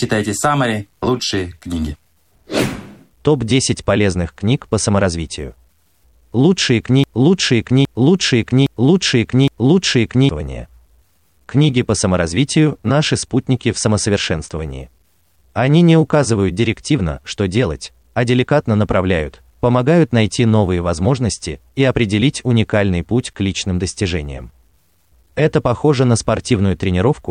читайте самые лучшие книги. Топ-10 полезных книг по саморазвитию. Лучшие книги самосовершенствования. Книги по саморазвитию – наши спутники в самосовершенствовании. Они не указывают директивно, что делать, а деликатно направляют, помогают найти новые возможности и определить уникальный путь к личным достижениям. Это похоже на спортивную тренировку.